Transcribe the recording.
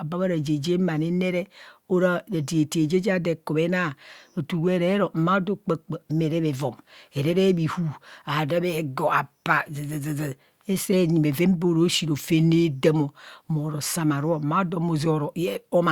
bha raja ja ma ni ne ara ra tiatia ja ado ekubhe na, otu gwe re ro mma odo okpakpa mee rup erom ereree bhihu arep ego apaa zạzạzạ esee nyi bheven bhoroshi rohem radam ọ mo oro samaruo mma odo mo za oru omaa